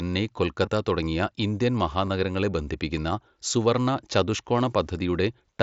ചെന്നൈ, കൊൽക്കത്ത തുടങ്ങിയ ഇന്ത്യൻ മഹാനഗരങ്ങളെ ബന്ധിപ്പിക്കുന്ന സുവർണ്ണ ചതുഷ്കോണ പദ്ധതിയുടെ